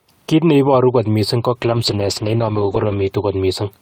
Kit ne iporu kot mising ko clumsiness ne inome kogoromitu kot mising.